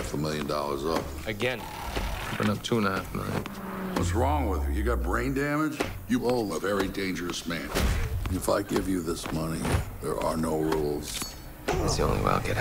a million dollars up. Again. Been up two and a half million. What's wrong with you? You got brain damage? You owe a very dangerous man. If I give you this money, there are no rules. It's the only way I'll get